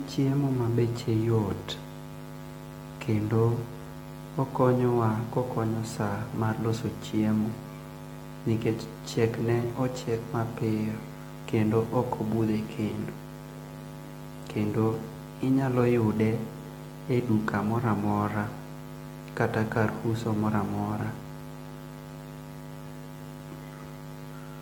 chiemo mabeche yot, kendo okonyowa kokonyo saa mar loso chiemo nikech chiekne ochiek piyo kendo ok obudh ekendo. Kendo inyalo yude eduka moro amora kata kar uso moro amora.